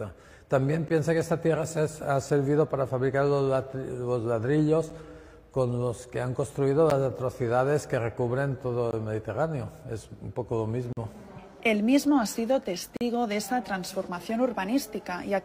También piensa que esta tierra se ha servido para fabricar los ladrillos con los que han construido las atrocidades que recubren todo el Mediterráneo. Es un poco lo mismo. El mismo ha sido testigo de esa transformación urbanística, ya